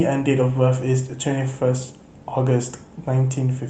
and date of birth is twenty first August nineteen fifty